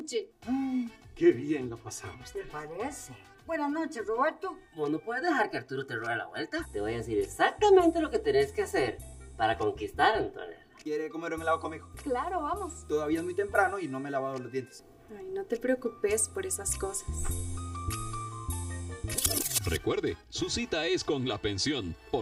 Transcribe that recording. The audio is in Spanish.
buche. qué bien la pasamos. ¿Te parece? Buenas noches, Roberto. Vos no puedes dejar que Arturo te robe la vuelta. Te voy a decir exactamente lo que tenés que hacer para conquistar a Antonella. ¿Quiere comer un helado conmigo? Claro, vamos. Todavía es muy temprano y no me he lavado los dientes. Ay, no te preocupes por esas cosas. Recuerde, su cita es con la pensión por